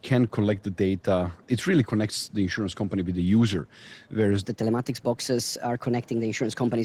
can collect the data it really connects the insurance company with the user whereas the telematics boxes are connecting the insurance companies